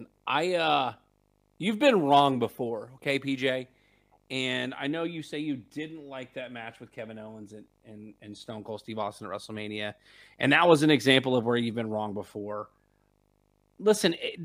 I uh, you've been wrong before, okay, PJ. And I know you say you didn't like that match with Kevin Owens and, and, and Stone Cold Steve Austin at WrestleMania. And that was an example of where you've been wrong before. Listen, it